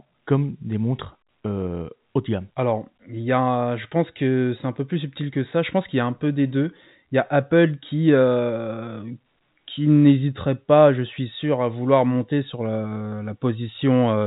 comme des montres euh, haut de gamme Alors, il y je pense que c'est un peu plus subtil que ça. Je pense qu'il y a un peu des deux. Il y a Apple qui, euh, qui n'hésiterait pas, je suis sûr, à vouloir monter sur la, position euh,